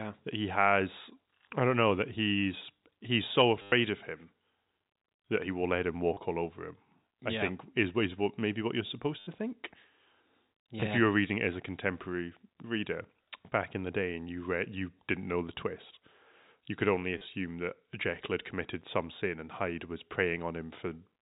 That he has I don't know, that he's he's so afraid of him that he will let him walk all over him. I yeah. think is is what maybe what you're supposed to think. Yeah. If you were reading it as a contemporary reader back in the day and you read you didn't know the twist, you could only assume that Jekyll had committed some sin and Hyde was preying on him for